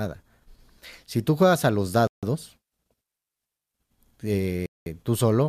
Si tú juegas a los dados, eh, tú solo,